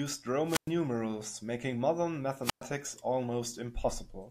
used Roman Numerals, making modern mathematics almost impossible.